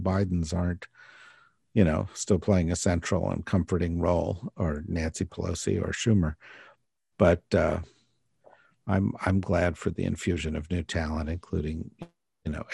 bidens aren't you know still playing a central and comforting role or nancy pelosi or schumer but uh I'm I'm glad for the infusion of new talent, including you know